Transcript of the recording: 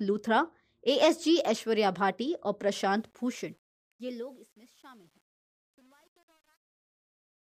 Luthra ASG Aishwarya Bhati और प्रशांत भूषण ये लोग इसमें शामिल हैं सुनवाई के दौरान एएसजी ऐश्वर्या